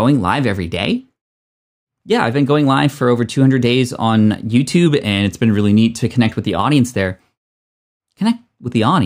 going live every day? Yeah, I've been going live for over 200 days on YouTube, and it's been really neat to connect with the audience there. Connect with the